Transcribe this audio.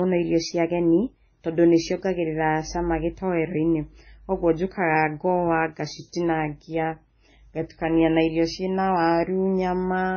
mũno irio cia agenĩ tondũ niciogagĩrĩra cama gĩtoero-inĩ kogũo njũkaga ngoa, ngacitinangia ngatũkania na irio ciana waru ,nyama,